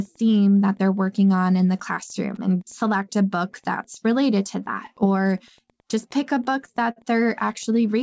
theme that they're working on in the classroom and select a book that's related to that or just pick a book that they're actually